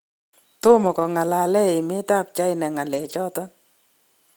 tomo kongalalen emet ab China ngalek choton